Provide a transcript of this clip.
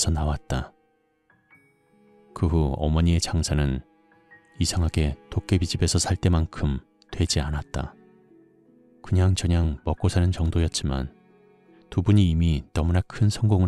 나왔다. 그 후 어머니의 장사는 이상하게 도깨비 집에서 살 때만큼 되지 않았다. 그냥저냥 먹고 사는 정도였지만 두 분이 이미 너무나 큰 성공을